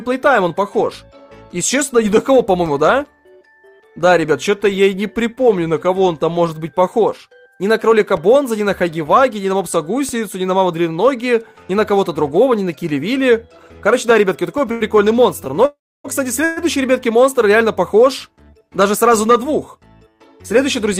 Playtime он похож? И честно, ни до кого, по-моему, да? Да, ребят, что-то я и не припомню, на кого он там может быть похож. Ни на кролика Бонза, ни на Хагиваги, ни на Мопса Гусеницу, ни на Маму Длинноги, ни на кого-то другого, ни на Килевили. Короче, да, ребятки, такой прикольный монстр. Но, кстати, следующий, ребятки, монстр реально похож даже сразу на двух. Следующий, друзья,